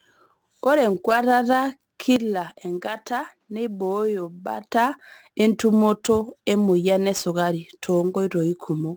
Ore enkuatata kila enkata neiboyo bata entumoto emoyian esukari too nkoitoi kumok.